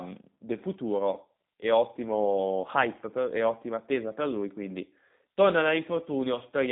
del futuro. E ottimo hype e ottima attesa per lui, quindi torna dall'infortunio, speriamo